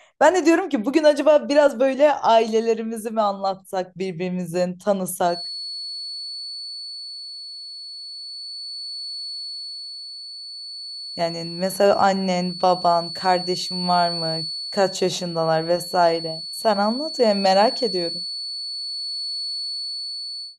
Ben de diyorum ki bugün acaba biraz böyle ailelerimizi mi anlatsak, birbirimizin tanısak? Yani mesela annen, baban, kardeşin var mı? Kaç yaşındalar vesaire. Sen anlat yani merak ediyorum.